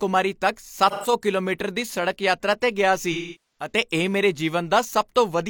ਤੱਕ ਸੱਤ ਸੌ ਕਿਲੋਮੀਟਰ ਦੀ ਸੜਕ ਯਾਤਰਾ 'ਤੇ ਗਿਆ ਸੀ ਅਤੇ ਇਹ ਮੇਰੇ ਜੀਵਨ ਦਾ ਸਭ ਤੋਂ ਵਧੀਆ